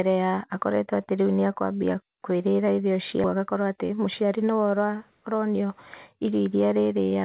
mbere ya akoretwo atĩ rĩu nĩ akwambia kũĩrĩra irio ciake agakorwo atĩ, mũciari nĩwe ũronio irio iria arĩrĩaga